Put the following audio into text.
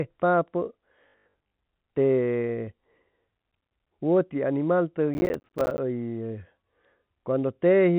jejpapu tw witi animal u yetspa cuandu teji